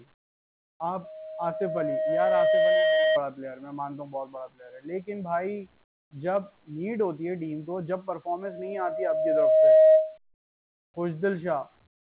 आप आसिफ अली यार आसिफ अली बहुत बड़ा प्लेयर मैं मानता हूँ बहुत बड़ा प्लेयर है लेकिन भाई जब नीड होती है टीम को जब परफॉर्मेंस नहीं आती आपकी तरफ से खुशदिल शाह